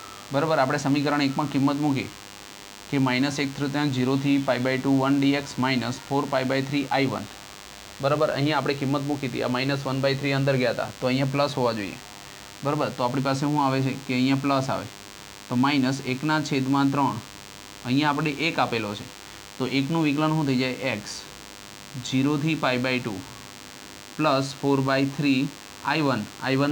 બરાબર આપણે સમીકરણ એકમાં કિંમત મૂકી કે માઇનસ એક તૃતીયાંશ જીરોથી pi by two one dx minus four pi by three I one બરાબર અહીંયા આપણે કિંમત મૂકી હતી આ માઇનસ વન બાય થ્રી અંદર ગયા હતા તો અહીંયા પ્લસ હોવા જોઈએ બરાબર તો આપણી પાસે શું આવે છે કે અહીંયા પ્લસ આવે તો માઇનસ એકના છેદમાં ત્રણ અહીંયા આપણે એક આપેલો છે તો એકનું વિકલન શું થઈ જાય એક્સ જીરોથી pi by two plus four by three I one I